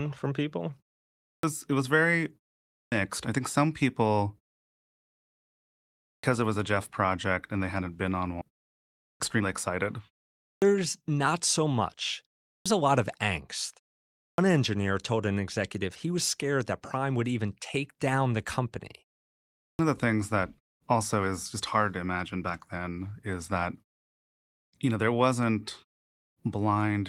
from people? was it was very mixed. I think some people because it was a Jeff project and they hadn't been on extremely excited. Others not so much. was a lot of angst. One engineer told an executive he was scared that Prime would even take down the company. of the things that also is just hard to imagine back then is that you know there wasn't blind